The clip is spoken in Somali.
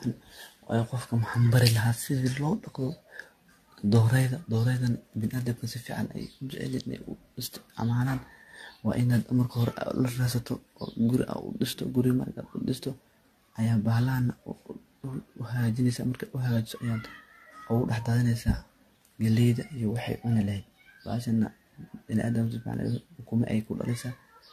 wayo qofka mahan bari lahaa sidhi lo daqoo dorayda , doraydan biniadamka si fican ayey u jecelyin iney u isticmalan , waa inaad marka hore dhul u radsato oo guri u dhisto guri markad u dhisto aya bahalan u haga jinesa ayaad ugu daxdadhinesa galeyda iyo waxey cuni laheyd , bahashana biniadamka si fican ayey u raban ukuma ayey ku daleysa